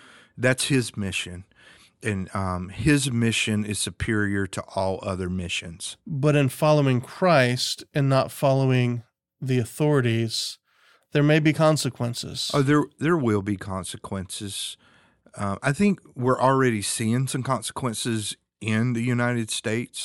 That's his mission. And um, his mission is superior to all other missions. But in following Christ and not following the authorities, there may be consequences. Oh, there there will be consequences. Uh, I think we're already seeing some consequences in the United States.